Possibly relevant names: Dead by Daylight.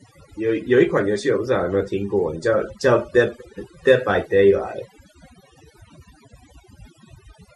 有有一款游戏，我不知道有没有听过，你叫叫 Dead Dead by Daylight。